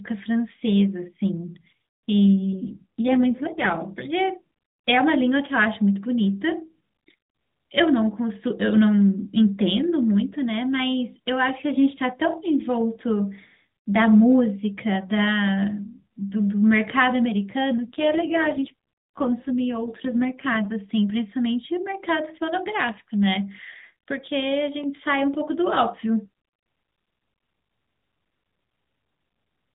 francesa, assim. E, e é muito legal, porque é uma língua que eu acho muito bonita. Eu não consu, eu não entendo muito, né? Mas eu acho que a gente está tão envolto da música, da, do, do mercado americano, que é legal a gente consumir outros mercados, assim, principalmente o mercado fonográfico, né? Porque a gente sai um pouco do óbvio.